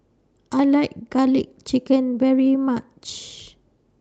I like Garlic Chicken very much